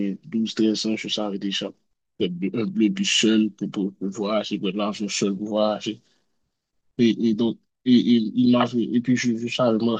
douze, treize ans, je savais déjà que le- un bleu bus seul pour, pour, pour voyager, pour l'argent seul pour voyager. Et, et donc, et, et, il m'avait- et puis je, je savais marcher